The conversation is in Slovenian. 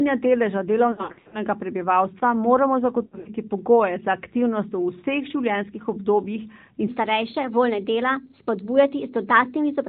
deleža delovno aktivnega prebivalstva moramo zagotoviti pogoje za aktivnost v vseh življenjskih obdobjih in starejše, voljne dela, spodbujati z dodatnim